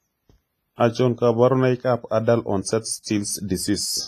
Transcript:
Achon kaborunoik ab adult onset still's disease?